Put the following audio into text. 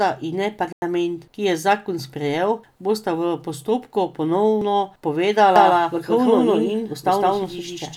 in ne parlament, ki je zakon sprejel, bosta v postopku ponovno povedala vrhovno in ustavno sodišče.